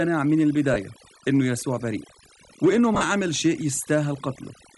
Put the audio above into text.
من البداية إنه يسوع بريء وإنه ما عمل شيء يستاهل قتله